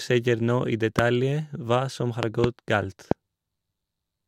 undersøker nå i detalj hva som har gått galt.